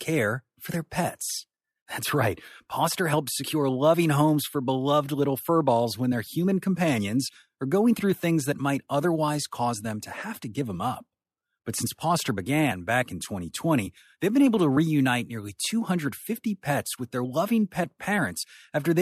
care for their pets. That's right, Poster helps secure loving homes for beloved little furballs when their human companions are going through things that might otherwise cause them to have to give them up. But since Poster began back in 2020, they've been able to reunite nearly 250 pets with their loving pet parents after they